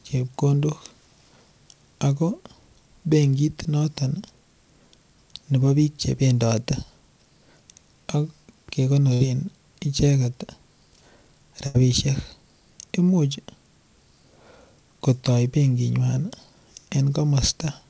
chepkondok ako benkit noton nebo bik chebendote ak kekonoren icheket rabishek imuch kotoi benkinywan en komosto